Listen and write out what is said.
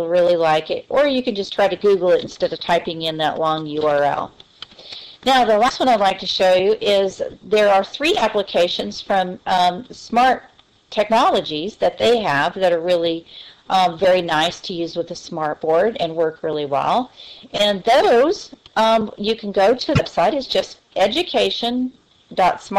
really like it. Or you can just try to Google it instead of typing in that long URL. Now, the last one I'd like to show you is there are three applications from um, smart technologies that they have that are really um, very nice to use with a smart board and work really well. And those, um, you can go to website. It's just education.smarttech.com.